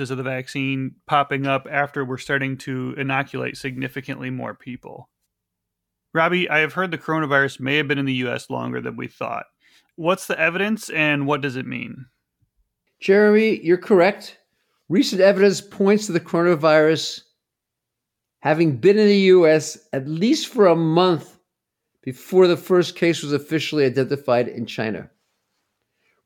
of the vaccine popping up after we're starting to inoculate significantly more people. Robbie, I have heard the coronavirus may have been in the US longer than we thought. What's the evidence and what does it mean? Jeremy, you're correct. Recent evidence points to the coronavirus having been in the US at least for a month before the first case was officially identified in China.